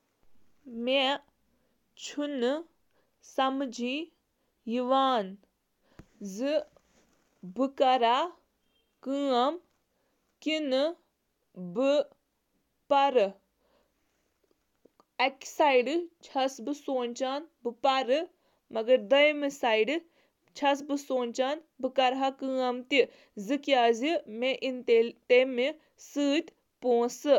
مےٚ چھُنہٕ سمجھ زِ مےٚ کیٛاہ چھُ کرُن، بہٕ کَرٕ مطالعہٕ یا بہٕ کَرٕ بیٚیِس طرفہٕ کٲم، مےٚ چھُ باسان زِ مےٚ پیٚیہِ پونٛسہٕ زیننہٕ خٲطرٕ کٲم کرٕنۍ۔